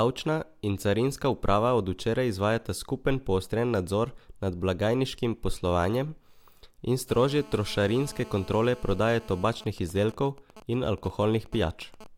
Davčna in carinska uprava od včeraj izvajata skupen poostren nadzor nad blagajniškim poslovanjem in strožje trošarinske kontrole prodaje tobačnih izdelkov in alkoholnih pijač.